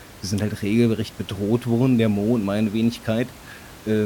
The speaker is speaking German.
wir sind halt regelrecht bedroht worden, der Mo und meine Wenigkeit.